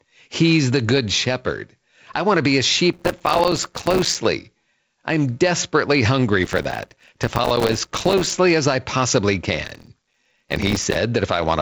He's the good shepherd. I want to be a sheep that follows closely. I'm desperately hungry for that, to follow as closely as I possibly can. And he said that if I want